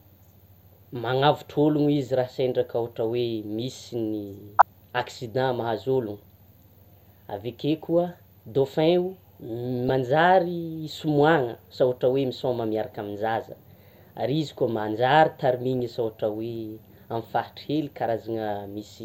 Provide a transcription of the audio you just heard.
magnavotra olona izy raha sendra ka ohatra hoe misy ny accident mahazo olona, avekeo koa dauphin o manjary somoana, asa ohatra hoe misôma miaraka amin-jaza, ary izy koa manjary tarimiana asa ohatra hoe amin'ny faritry hely karazana misy,